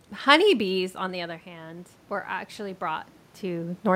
Honeybees, on the other hand, were actually brought to North